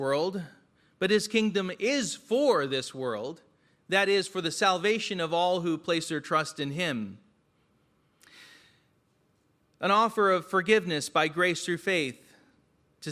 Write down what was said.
world, but his kingdom is for this world, that is, for the salvation of all who place their trust in him. An offer of forgiveness by grace through faith to